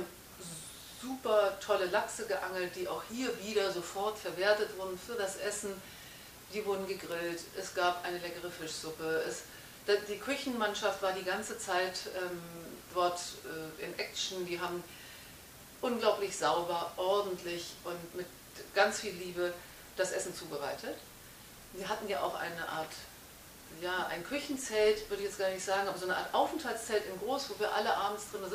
super tolle Lachse geangelt, die auch hier wieder sofort verwertet wurden für das Essen die wurden gegrillt, es gab eine leckere Fischsuppe. Es, die Küchenmannschaft war die ganze Zeit ähm, dort äh, in Action. Die haben unglaublich sauber, ordentlich und mit ganz viel Liebe das Essen zubereitet. Wir hatten ja auch eine Art, ja, ein Küchenzelt, würde ich jetzt gar nicht sagen, aber so eine Art Aufenthaltszelt in Groß, wo wir alle abends drin